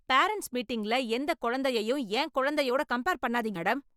Parents மீட்டிங்ல எந்த குழந்தையும், என் குழந்தையோடு கம்பேர் பண்ணாதீங்க மேடம்.